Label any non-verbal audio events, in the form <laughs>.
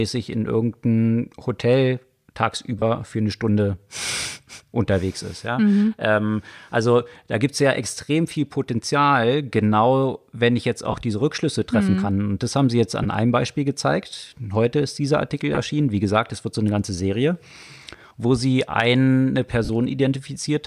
in irgendein Hotel tagsüber für eine Stunde <laughs> unterwegs ist. Ja? Mhm. Ähm, also da gibt es ja extrem viel Potenzial, genau wenn ich jetzt auch diese Rückschlüsse treffen mhm. kann. Und das haben sie jetzt an einem Beispiel gezeigt. Heute ist dieser Artikel erschienen. Wie gesagt, es wird so eine ganze Serie wo sie eine Person identifiziert